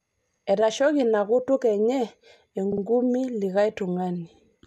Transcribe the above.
etoshoki inakutuk enye engumii likai tungani